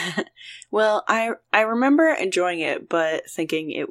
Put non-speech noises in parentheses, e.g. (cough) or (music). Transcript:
(laughs) well, I I remember enjoying it, but thinking it